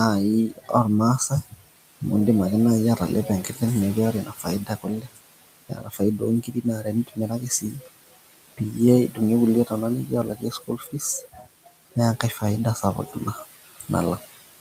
naaji oo irmaasai idim ake naaji atalepo enkiteng' neeku iata ina faida e kule neeta faida oo inkirik naa tenitimira ake sii peyie idung'ie kulie tana nijo alakie CS[school fees]CS naa enkai faida sapuk ina nalak'